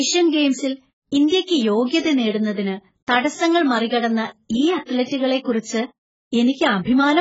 Asian ഗെയിംസിൽ ഇന്ത്യയ്ക്ക് യോഗ്യത നേടുന്നതിന് തടസ്സങ്ങൾ മറികടന്ന ഈ അത്ലറ്റുകളെക്കുറിച്ച് എനിക്ക് അഭിമാനമുണ്ട്.